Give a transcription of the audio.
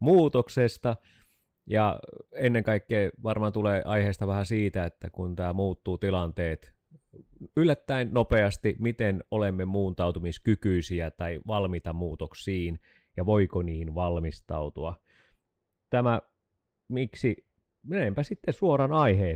muutoksesta. Ja ennen kaikkea varmaan tulee aiheesta vähän siitä, että kun tämä muuttuu tilanteet yllättäen nopeasti, miten olemme muuntautumiskykyisiä tai valmiita muutoksiin ja voiko niihin valmistautua. Tämä miksi, menenpä sitten suoraan aiheeseen.